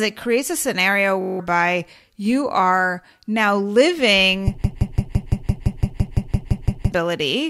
it creates a scenario whereby you are now living responsibility